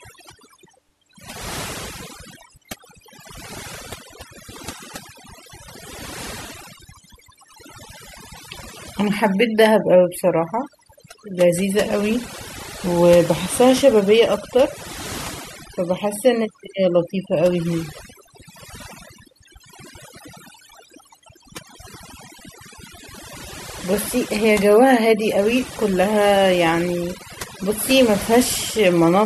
انا حبيت دهب قوي بصراحة لذيذة قوي وبحسها شبابية اكتر فبحس ان الدنيا لطيفة قوي هناك بصي هي جواها هادي قوي كلها يعني بصي ما فيهاش مناطق